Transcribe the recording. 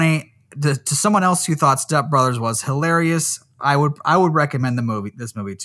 funny. To, to someone else who thought Step Brothers was hilarious, I would I would recommend the movie this movie